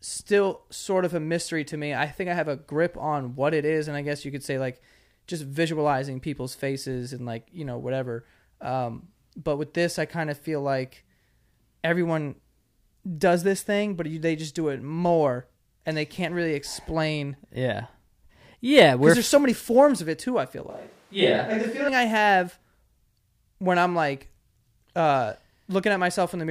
still sort of a mystery to me. I think I have a grip on what it is, and I guess you could say like just visualizing people's faces and like you know whatever um, but with this, I kind of feel like everyone does this thing, but they just do it more, and they can't really explain. Yeah, yeah. Because there's so many forms of it too. I feel like. Yeah. Like the feeling I have when I'm like uh, looking at myself in the